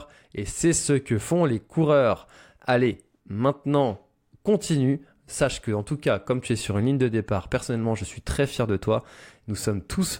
et c'est ce que font les coureurs. Allez, maintenant, continue, sache que, en tout cas, comme tu es sur une ligne de départ, personnellement, je suis très fier de toi. Nous sommes tous